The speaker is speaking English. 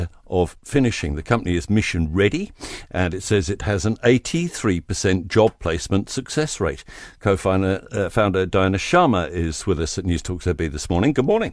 of finishing. The company is mission ready and it says it has an 83% job placement success rate. Co uh, founder uh, Diana Sharma is with us at News Talk ZB this morning. Good morning.